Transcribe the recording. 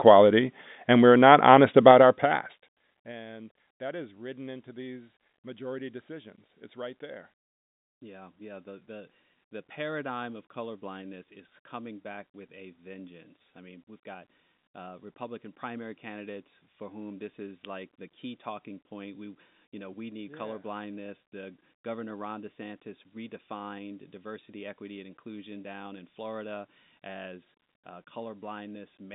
inequality, and we're not honest about our past. And that is written into these majority decisions. It's right there. Yeah, yeah. The the the paradigm of colorblindness is coming back with a vengeance. I mean, we've got uh, Republican primary candidates for whom this is like the key talking point. We, you know, we need yeah. colorblindness. The Governor Ron DeSantis redefined diversity, equity, and inclusion down in Florida as uh, colorblindness,